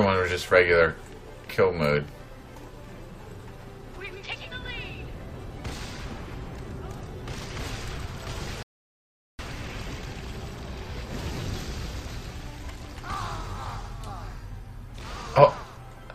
one was just regular kill mode. Oh,